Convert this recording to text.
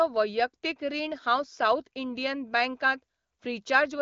वैयक्तीक रीण हांव साउथ इंडियन बँक त ऴ्रीचार्ज